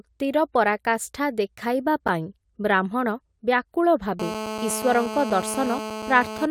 ଭକ୍ତିର ପରାକାଷ୍ଠା ଦେଖାଇବା ପାଇଁ ବ୍ରାହ୍ମଣ ବ୍ୟାକୁଳ ଭାବେ ଈଶ୍ୱରଙ୍କ ଦର୍ଶନ ପ୍ରାର୍ଥନା